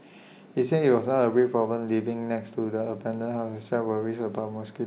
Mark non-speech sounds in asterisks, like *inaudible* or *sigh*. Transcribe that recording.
*noise* he said IT was not A big problem living next to the abandoned house except worries about mosquito